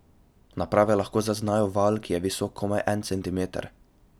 Naprave lahko zaznajo val, ki je visok komaj en centimeter.